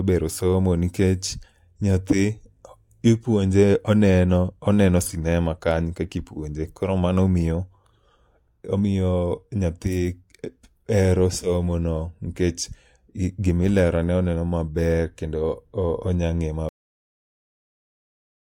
bero somo nikech nyathi ipuonje oneno, oneno sinema ka kakipuonje. Koro mano omiyo, omiyo nyathi hero somo no nikech gimilerone oneno maber kendo onya ng'e